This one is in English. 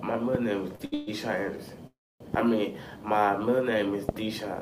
my middle name is Deshaun Anderson. I mean, my middle name is Deshaun.